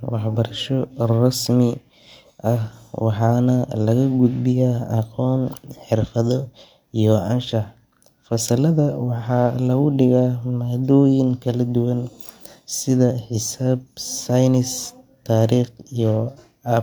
waxbarasho rasmi ah, waxa nah laga gudbiyah aqon xirfadho iyo canshax fasalada waxa lagu diga madoyin kaladuban sidhaa xisab science tarig iyo